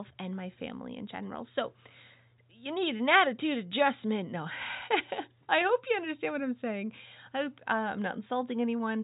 and my family in general. So, you need an attitude adjustment. No. I hope you understand what I'm saying. I hope uh, I'm not insulting anyone,